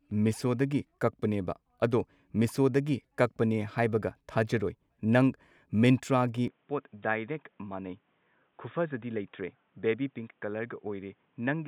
ꯃꯤꯁꯣꯗꯒꯤ ꯀꯛꯄꯅꯦꯕ ꯑꯗꯣ ꯃꯤꯁꯣꯗꯒꯤ ꯀꯛꯄꯅꯦ ꯍꯥꯏꯕꯒ ꯊꯥꯖꯔꯣꯏ ꯅꯪ ꯃꯤꯟꯇ꯭ꯔꯥꯒꯤ ꯄꯣꯠ ꯗꯥꯏꯔꯦꯛ ꯃꯥꯟꯅꯩ ꯈꯨꯐꯖꯗꯤ ꯂꯩꯇ꯭ꯔꯦ ꯕꯦꯕꯤ ꯄꯤꯡꯛ ꯀꯂꯔꯒ ꯑꯣꯏꯔꯦ ꯅꯪꯒꯤ